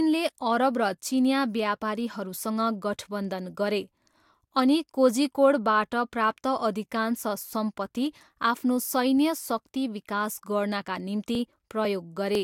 अरब र चिनियाँ व्यापारीहरूसँग गठबन्धन गरे अनि कोझिकोडबाट प्राप्त अधिकांश सम्पत्ति आफ्नो सैन्य शक्ति विकास गर्नाका निम्ति प्रयोग गरे।